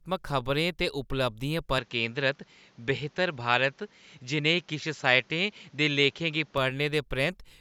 खबरें ते उपलब्धियें पर केंदरत "बेहतर भारत" जनेही किश साइटें दे लेखें गी पढ़ने दे परैंत्त